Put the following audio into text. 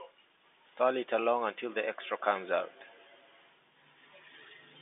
Stall it along until the extra comes out.